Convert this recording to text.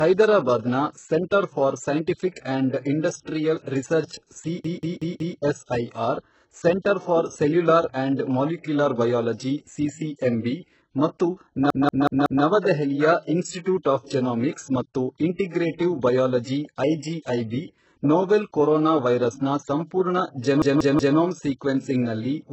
ಹೈದರಾಬಾದ್ ನ centre for scientific and industrial research CSIR centre for cellular and molecular biology CCMB ಮತ್ತು ನವದೆಹಲಿಯ institute of genomics ಮತ್ತು integrative biology IGIB novel corona virus ನ ಸಂಪೂರ್ಣ genome sequencing ನಲ್ಲಿ